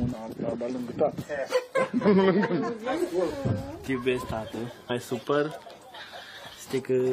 una alta, dar lângă tata. Te iubesc, tata. mai supăr, știi că